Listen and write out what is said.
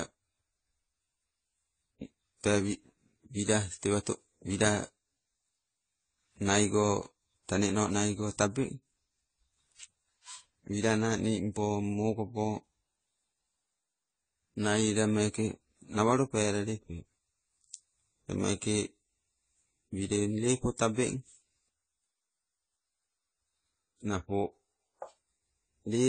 tee wi- wila tewato, wila naigo taneno naigo tabeng wilana nimpo mokopo nai ela meke nawalo pelalepe. Tee meeke wileng lepo tabeng. Napo lele